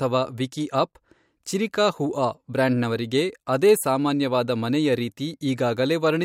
ಅಥವಾ wickiup, Chiricahua ಬ್ಯಾಂಡ್ನವರಿಗೆ ಅದೇ ಸಾಮಾನ್ಯವಾದ ಮನೆಯ ರೀತಿ ಈಗಾಗಲೆ